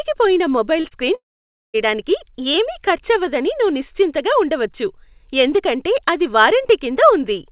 విరిగిపోయిన mobile screen బాగుచెయ్యడానికి ఏమీ ఖర్చవదని నువ్వు నిశ్చింతగా ఉండవచ్చు, ఎందుకంటే అది వారంటీ కింద ఉంది.